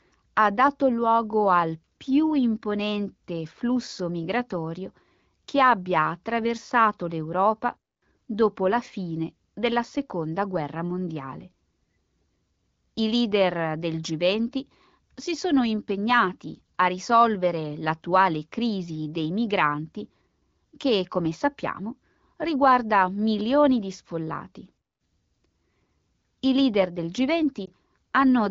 ha dato luogo al più imponente flusso migratorio che abbia attraversato l'Europa dopo la fine della Seconda Guerra Mondiale. I leader del G20 si sono impegnati a risolvere l'attuale crisi dei migranti che, come sappiamo, riguarda milioni di sfollati. I leader del G20 hanno